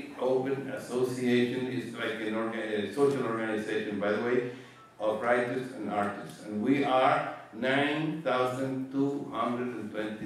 open association It's like an orga a social organization, by the way, of writers and artists. And we are 9,226